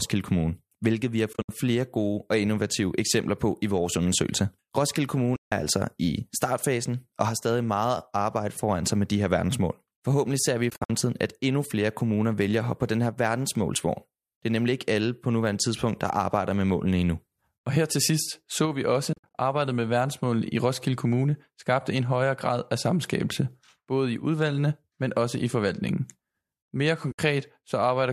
Roskilde Kommune hvilket vi har fundet flere gode og innovative eksempler på i vores undersøgelse. Roskilde Kommune er altså i startfasen og har stadig meget arbejde foran sig med de her verdensmål. Forhåbentlig ser vi i fremtiden, at endnu flere kommuner vælger at hoppe på den her verdensmålsvogn. Det er nemlig ikke alle på nuværende tidspunkt, der arbejder med målene endnu. Og her til sidst så vi også, arbejdet med verdensmålene i Roskilde Kommune skabte en højere grad af samskabelse, både i udvalgene, men også i forvaltningen. Mere konkret så arbejder